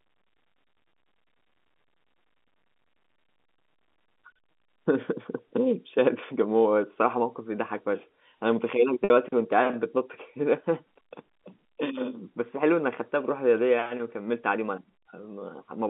مش قادر كان هو الصراحة موقف يضحك فشخ أنا متخيلك دلوقتي وأنت قاعد بتنط كده بس حلو إنك خدتها بروح رياضية يعني وكملت عادي ما ما ما